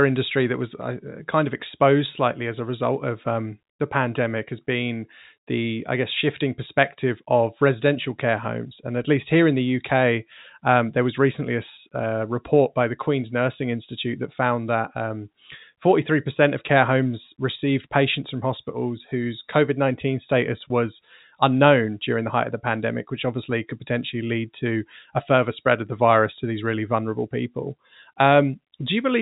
industry that was uh, kind of exposed slightly as a result of um, the pandemic has been the, I guess, shifting perspective of residential care homes. And at least here in the UK, um, there was recently a uh, report by the Queen's Nursing Institute that found that um, 43% of care homes received patients from hospitals whose COVID 19 status was unknown during the height of the pandemic, which obviously could potentially lead to a further spread of the virus to these really vulnerable people. Um, do you believe